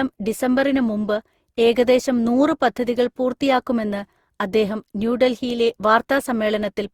ഡിസംബറിന് മുമ്പ് ഏകദേശം നൂറ് പദ്ധതികൾ പൂർത്തിയാക്കുമെന്ന് അദ്ദേഹം ന്യൂഡൽഹിയിലെ വാർത്താ സമ്മേളനത്തിൽ